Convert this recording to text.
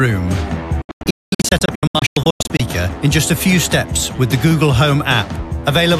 room. Easily set up your Marshall Voice speaker in just a few steps with the Google Home app, available